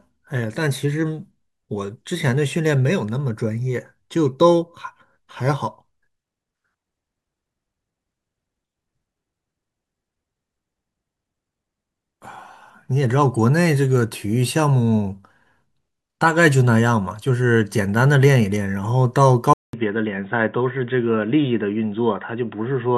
哎呀，但其实我之前的训练没有那么专业，就都还还好。你也知道，国内这个体育项目大概就那样嘛，就是简单的练一练，然后到高级别的联赛都是这个利益的运作，它就不是说